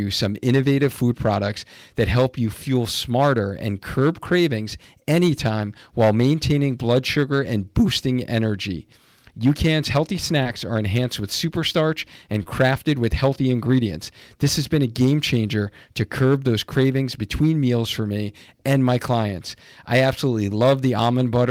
you some innovative food products that help you fuel smarter and curb cravings anytime while maintaining blood sugar and boosting energy. UCAN's healthy snacks are enhanced with super starch and crafted with healthy ingredients. This has been a game changer to curb those cravings between meals for me and my clients. I absolutely love the almond butter,